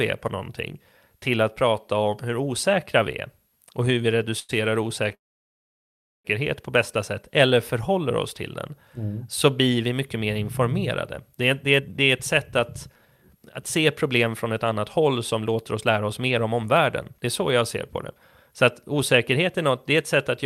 vi är på någonting till att prata om hur osäkra vi är och hur vi reducerar osäkerhet på bästa sätt eller förhåller oss till den mm. så blir vi mycket mer informerade. Det är, det är, det är ett sätt att, att se problem från ett annat håll som låter oss lära oss mer om omvärlden. Det är så jag ser på det. Så att osäkerhet är något, det är ett sätt att